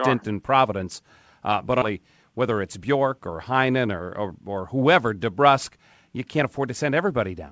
stint in Providence. Uh, but unfortunately, whether it's Bjork or Heinen or, or, or, whoever, DeBrusk, you can't afford to send everybody down.